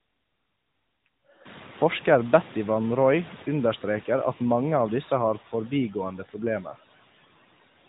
Forsker Betty van Roy understreker at mange av disse har forbigående problemer.